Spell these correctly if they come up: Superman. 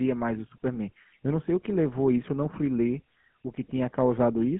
mais o Superman. Eu não sei o que levou isso, eu não fui ler o que tinha causado isso,